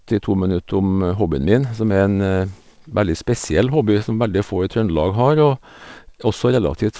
i to minutter om hobbyen min, som er en veldig spesiell hobby som veldig få i Trøndelag har, og også relativt